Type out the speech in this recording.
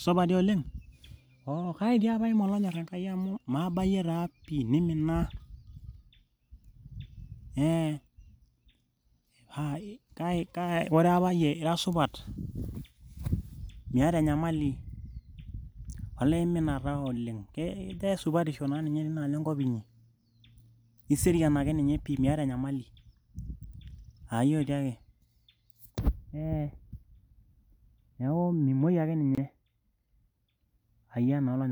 supa dii oleng oo kai dii apa iima olonyorr Enkai amu maabayie taa pi nimina ee paa kai koree apa yie ira supat? miata enyamali, olee imina taa oleng kejaa esupatisho naa ninye tinaalo enkop inyi? iserian akeninye pii miata enyamali? ayia otiake ee neeku mimuoi akeninye? ayia naa olonyorr